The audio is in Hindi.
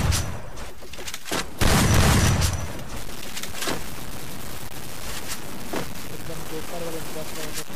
एकदम चोकर वाला बस